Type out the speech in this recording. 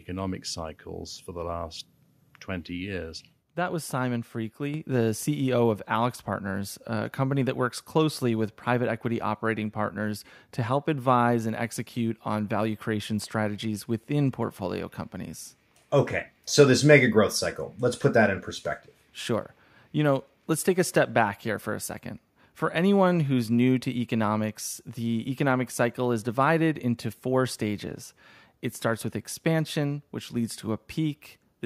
economic cycles for the last 20 years. That was Simon Freakley, the CEO of AlixPartners, a company that works closely with private equity operating partners to help advise and execute on value creation strategies within portfolio companies. Okay, so this mega growth cycle, let's put that in perspective. Sure. You know, let's take a step back here for a second. For anyone who's new to economics, the economic cycle is divided into four stages. It starts with expansion, which leads to a peak.